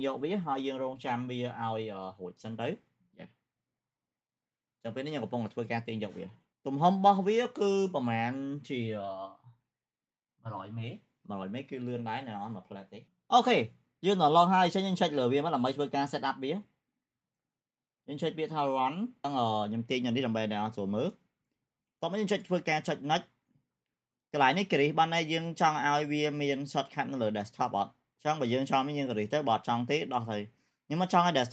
យកវាហើយយើងរងចាំវាឲ្យរួចសិនទៅចឹងពេលនេះខ្ញុំកំពុងតែធ្វើការទាញយកវាទំហំរបស់វាគឺប្រហែលជា100មេ100មេគឺលឿនដែរនៅអនមួយផ្លែតទេអូខេយើងដល់ឡងហើយចឹងយើងចុចលើវាមកដើម្បីធ្វើការ set up វាយើងចុចពាក្យថា run ចឹងខ្ញុំទាញនៅនេះដើម្បីអ្នកស្រួលមើលតោះមកយើងចុចធ្វើការចុច next កន្លែងនេះ create បានតែយើងចង់ឲ្យវាមាន shortcut នៅលើ desktop អត់ចឹងបើយើងចង់មានយើង create ទៅបើអត់ចង់ទេដោះទៅខ្ញុំមិនចង់ឲ្យ desktop